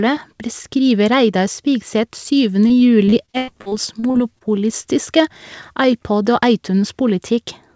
beskriver Reidar Spigseth 7. juli Apples monopolistiske iPod- og iTunes-politikk.